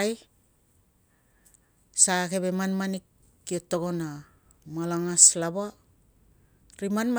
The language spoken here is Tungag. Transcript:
sa keve manmanik kio togon a malangas lava. Ri manmanik